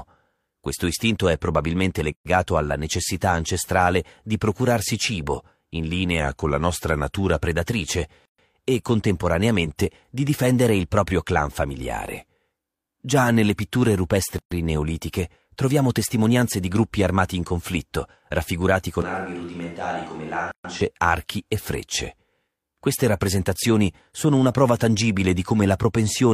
Questo istinto è probabilmente legato alla necessità ancestrale di procurarsi cibo, in linea con la nostra natura predatrice, e contemporaneamente di difendere il proprio clan familiare. Già nelle pitture rupestri neolitiche troviamo testimonianze di gruppi armati in conflitto, raffigurati con armi rudimentali come lance, archi e frecce. Queste rappresentazioni sono una prova tangibile di come la propensione